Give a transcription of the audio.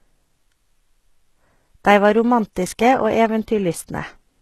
Dei var romantiske og eventyrlystne.